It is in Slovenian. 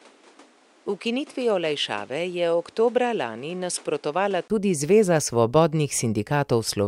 Ukinitvi olajšave je oktobra lani nasprotovala tudi Zveza svobodnih sindikatov